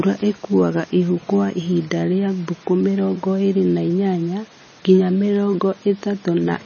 ĩkuaga ihu kwa ihinda rĩa thikũ mĩrongo ĩrĩ na inyanya nginya mĩrongo ĩtatũ na